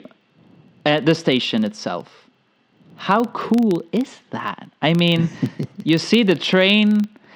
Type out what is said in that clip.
at the station itself. How cool is that? I mean, you see the train,